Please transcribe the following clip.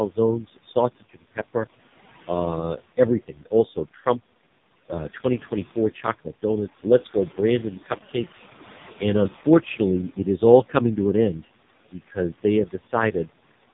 calzones, sausage and pepper, uh, everything. Also, Trump uh, 2024 chocolate donuts, Let's Go Brandon cupcakes. And unfortunately, it is all coming to an end because they have decided